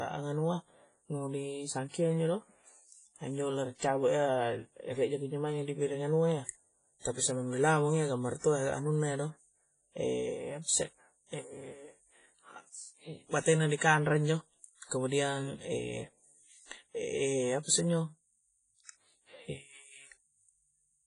anganua' nu' di sangkianjo' do injo' lara' cangu' ya, re' kunjo' mange' di biringi anu'a ya tapi samang di lamu' ya gammara' to' anunna ya do' e' apa isse', e' bate'na di kanre injo', kemudian e' e' apa isse' injo'